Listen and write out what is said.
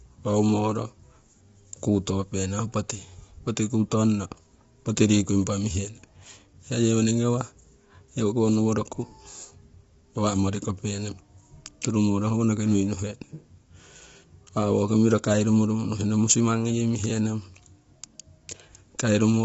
paumoro kutope nong ho poti, poti kutonno poti riku impa mihenong, hiya yewoning ngawah okonowo roku nawa' morikope nong turumoro howonoki nui nuhenong. Impa woki miro kaurumoromo nuhenong musimangi yii mihenong kairumoro